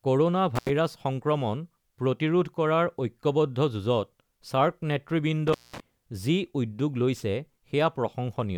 Corona virus সংক্ৰমণ প্ৰতিৰোধ কৰাৰ ঐক্যবদ্ধ যুঁজত ছাৰ্ক নেতৃবৃন্দই যি উদ্যোগ লৈছে সেয়া প্ৰশংসনীয়।